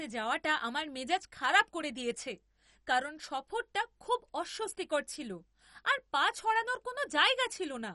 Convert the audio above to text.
যাওয়াটা আমার মেজাজ খারাপ করে দিয়েছে, কারণ সফরটা খুব অস্বস্তিকর ছিল আর পা ছড়ানোর কোনও জায়গা ছিল না।